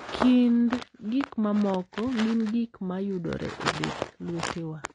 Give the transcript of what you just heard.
kind gik mamoko, gin gik ma yudore e lith lwetewa.